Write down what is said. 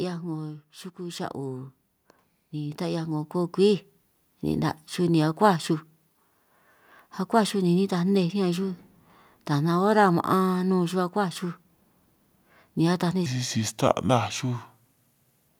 'hiaj 'ngo xuku xa'hu ni ta 'hiaj 'ngo kokwíj, ni 'na' xuj ni akuaj xuj akuaj xuj ni nitaj nnej riñan xuj, ta nanj ora ma'an nun xuj akuaj xuj ni ataj nej sisi stanaj xuj